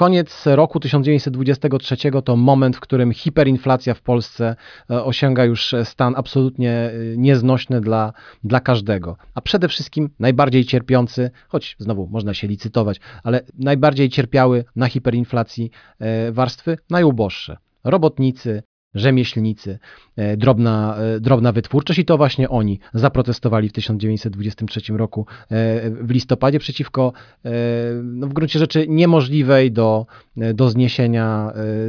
Koniec roku 1923 to moment, w którym hiperinflacja w Polsce e, osiąga już e, stan absolutnie e, nieznośny dla, dla każdego. A przede wszystkim najbardziej cierpiący, choć znowu można się licytować, ale najbardziej cierpiały na hiperinflacji warstwy najuboższe robotnicy, rzemieślnicy, e, drobna, e, drobna wytwórczość i to właśnie oni zaprotestowali w 1923 roku e, w listopadzie przeciwko no w gruncie rzeczy niemożliwej do, do zniesienia